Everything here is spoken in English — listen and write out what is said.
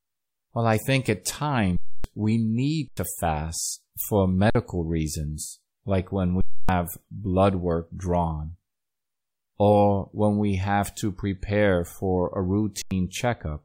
Well, I think at times we need to fast for medical reasons like when we have blood work drawn, or when we have to prepare for a routine checkup,